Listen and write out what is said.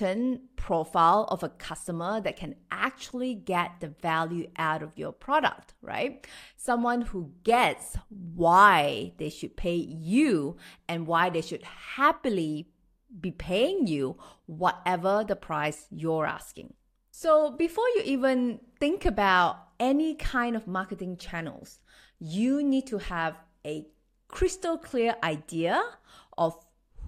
profile of a customer that can actually get the value out of your product, right? Someone who gets why they should pay you and why they should happily be paying you whatever the price you're asking. So, before you even think about any kind of marketing channels, you need to have a crystal clear idea of